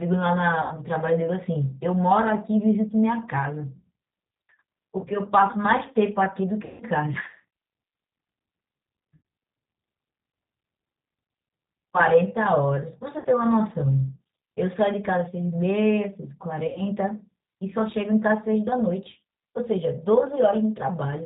digo lá na, onde eu trabalho, eu digo assim, eu moro aqui e visito minha casa. Porque eu passo mais tempo aqui do que casa. quarenta horas. Pra você ter uma noção, eu saio de casa às 6h30, 6h40 e quarenta e só chego em casa às 6 da noite. Ou seja, 12 horas no trabalho.